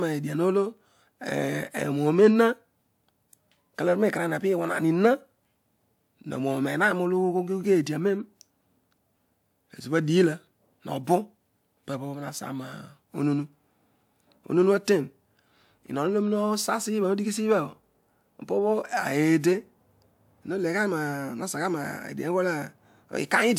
ne dian olo eeh obroon ena kalo aru ne kara ghan pe kuahaan iha honoan ehan olo ughi ughigh eede anen ezo bho adila nobu ipa bho no sana onuhu. ohuru atehi hion olo ho mina osa sii bha ipa bho eede hole ghama. hosagha na adue obho ugha nai ikpaany